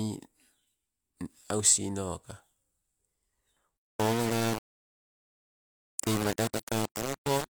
nii osinoka o walama tei madakaka buuko